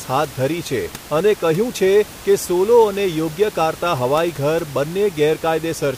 હાથ ધરી છે અને કહ્યું છે કે, સોલો અને યોગ્યકાર્તા હવાઈઘર બન્ને ગેરકાયદેસર